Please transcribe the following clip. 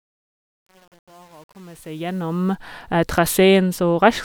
Men ellers gjelder det bare å komme seg gjennom traseen så raskt